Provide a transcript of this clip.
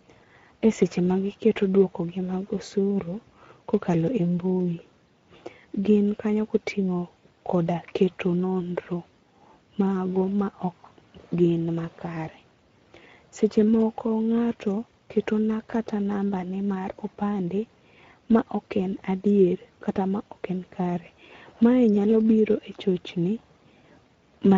e seche ma giketo duoko gi mag osuru kokalo e mbui gin kanyo koting'o koda keto nonro mago ma ok gin makare. Seche moko ng'ato keto kata namba ne mar opande ma ok en adier kata ma ok en kare. Mae nyalo biro e chochni